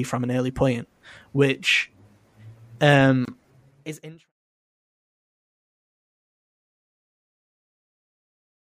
from an early point, which um, is interesting because I feel like people are going to be in